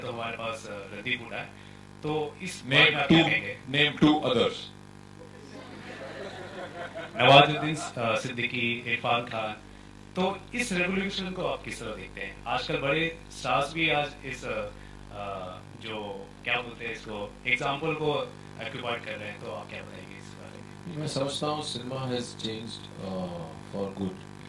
तो हमारे पास रणदीप हुडा है तो इस name to name two others Nawazuddin Siddiqui Irrfan Khan तो इस रेवोल्यूशन को आप किस तरह देखते हैं आजकल बड़े स्टार्स भी आज इस आ, जो क्या बोलते हैं इसको एग्जाम्पल को एक्यूपाइड कर रहे हैं तो आप क्या बताएंगे इस बारे में मैं समझता हूँ cinema has changed for good